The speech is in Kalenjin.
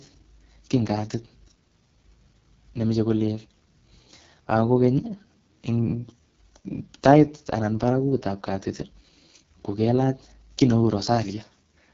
kiy ing katit, nemeche ko lel. Ako kokeny, ing um tait anan barakutab katit, ko kelach kiy neu rosalit